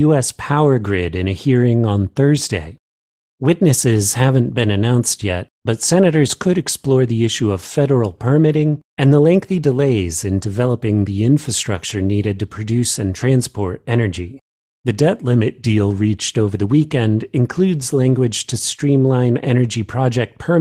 U.S. power grid in a hearing on Thursday. Witnesses haven't been announced yet, but senators could explore the issue of federal permitting and the lengthy delays in developing the infrastructure needed to produce and transport energy. The debt limit deal reached over the weekend includes language to streamline energy project